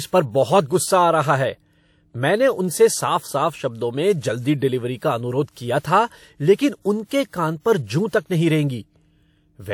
पर बहुत गुस्सा आ रहा है। मैंने उनसे साफ साफ शब्दों में जल्दी डिलीवरी का अनुरोध किया था लेकिन उनके कान पर जूँ तक नहीं रेंगी।